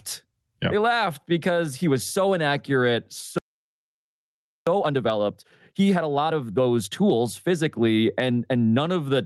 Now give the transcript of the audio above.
Yep. They laughed because he was so inaccurate, so undeveloped. He had a lot of those tools physically and and none of the